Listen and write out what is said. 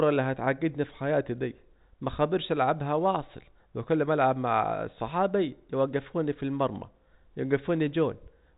الي هتعجدي في حياتي ديه، مخبرش العبها واصل، وكل مالعب مع صحابي يوجفوني في المرمى بيوجفوني جون